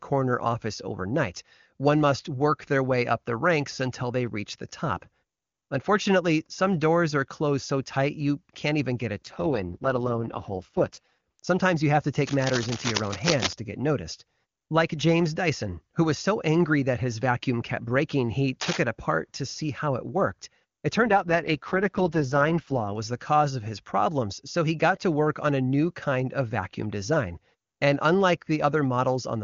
corner office overnight. One must work their way up the ranks until they reach the top. Unfortunately, some doors are closed so tight you can't even get a toe in, let alone a whole foot. Sometimes you have to take matters into your own hands to get noticed. Like James Dyson, who was so angry that his vacuum kept breaking, he took it apart to see how it worked. It turned out that a critical design flaw was the cause of his problems, so he got to work on a new kind of vacuum design. And unlike the other models on the